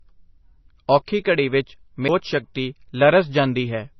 ਔਖੀ ਘੜੀ ਵਿਚ ਸੋਚ-ਸ਼ਕਤੀ ਲਰਜ਼ ਜਾਂਦੀ ਹੈ.